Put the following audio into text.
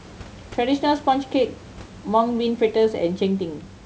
traditional sponge cake Mung Bean Fritters and cheng tng